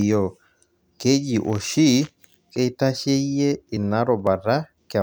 keji oshi keitasheyie ina rubata